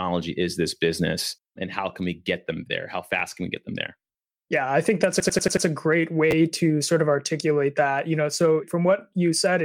technology is this business and how can we get them there? How fast can we get them there? Yeah, I think that's a great way to sort of articulate that. You know, so from what you said,